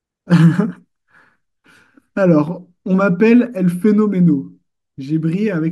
Alors, on m'appelle El Phénoméno. J'ai brillé avec